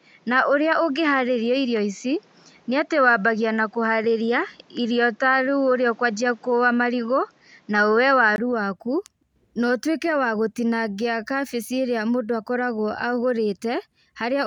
na ũrĩa ũngĩharĩria irio ici, nĩatĩ wambagĩa na kũharĩria, irio ta rĩũ ũrĩa ũkwanjia kũa marigũ, na woye waru waku, na ũtuĩke wa gũtinangia kabici ĩrĩa mũndũ akoragwo agũrĩte, harĩa